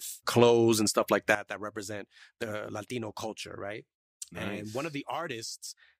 clothes and stuff like that that represent the Latino culture, right? Nice. And one of the artists